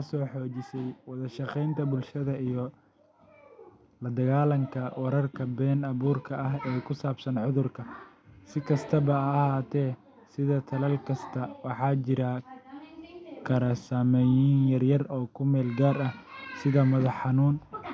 taasoo xoojisay wada-shaqeynta bulshada iyo la dagaallanka wararka been abuurka ah ee ku saabsan cudurka. Si kastaba ha ahaatee, sida tallaal kasta, waxaa jiri kara saameynoyin yar yar oo ku meel gaar ah sida madax xanuun,